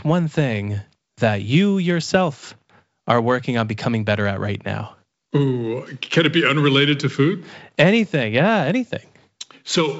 one thing that you yourself are working on becoming better at right now? Ooh, can it be unrelated to food? Anything. Yeah, anything. So,